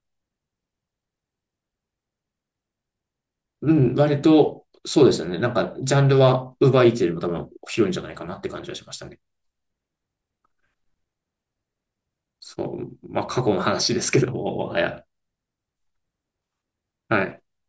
うん、割と、そうですよね。なんか、ジャンルは、ウーバーイーツよりも多分広いんじゃないかなって感じはしましたね。そう。まあ、過去の話ですけども、もはや。はい。